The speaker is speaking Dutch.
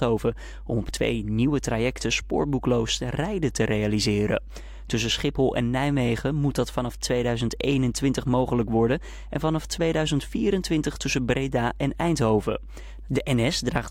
Veldhoven om op twee nieuwe trajecten spoorboekloos rijden te realiseren. Tussen Schiphol en Nijmegen moet dat vanaf 2021 mogelijk worden en vanaf 2024 tussen Breda en Eindhoven. De NS draagt